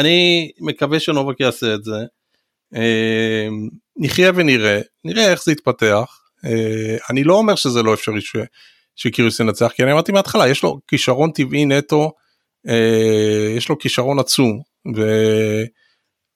אני מקווה שנובק יעשה את זה. אה, נחיה ונראה, נראה איך זה יתפתח. אה, אני לא אומר שזה לא אפשרי ש, שקיריוס ינצח, כי אני אמרתי מההתחלה, יש לו כישרון טבעי נטו, יש לו כישרון עצום. ו...